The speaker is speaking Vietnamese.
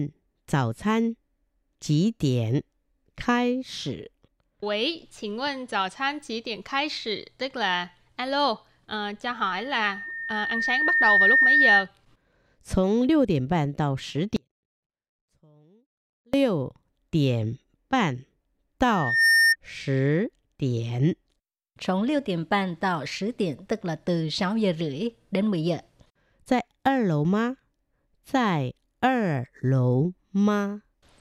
早餐几点开始？喂，请问早餐几点开始? Tức là alo, cho hỏi là uh, ăn sáng bắt đầu vào lúc mấy giờ? 从六点半到十点。六点半到十点。从六点半到十点，tức là từ sáu giờ rưỡi đến mười giờ。在二楼吗？在二楼吗？